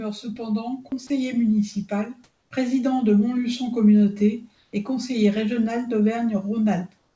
cependant conseiller municipal, président de Montluçon Communauté et Conseiller régional d'Auvergne-Rhône-Alpes.